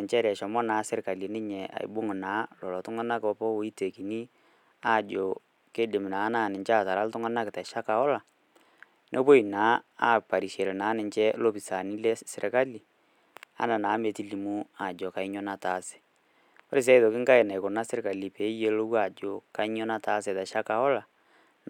eshomo sirkali aibung lelo tungak oitekini naa ajo keidim naa ninche otaara iltunganak teshakahola, nepoito naa aparishore ninche ilopisaani lesirkali ana naa metilimu ajo kainyoo nataase ,ore sii enkae nataasa serkali pee eyiolou ajo nyoo nataase teshakahola